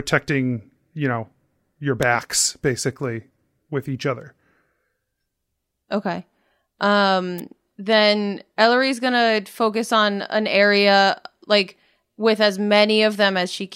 protecting, you know, your backs basically with each other. Okay. Um then Ellery's going to focus on an area like with as many of them as she